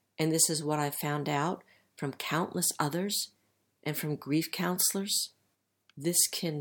and this is what I found out from countless others and from grief counselors. This can